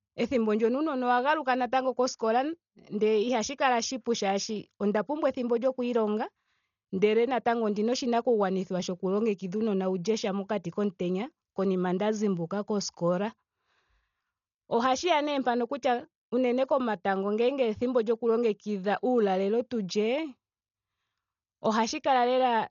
Ethmbo ndyoka uunona owa galuka natango koskola. ndele ihashi kala oshipu molwaashoka onda pumbwa ethimbo lyoku ilonga ndele natango ondina oshinakugwanithwa dhoku longekidhila aanona ya lye sha mokati komutenya konima nda zimbuka koskola. Ohashiya nee mpano kutya unene komatango ngele ethimbo lyoku longekidha uulalelo tu lye. ohashi kala lela